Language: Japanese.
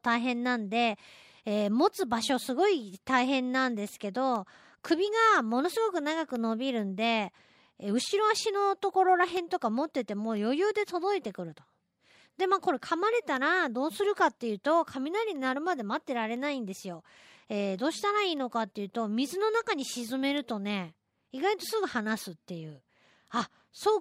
大変なんで、えー、持つ場所すごい大変なんですけど、首がものすごく長く伸びるんで、え後ろ足のところらへんとか持ってても余裕で届いてくると。でまあこれ噛まれたらどうするかっていうと雷になるまで待ってられないんですよ。えー、どうしたらいいのかっていうと水の中に沈めるとね意外とすぐ離すっていう。あそう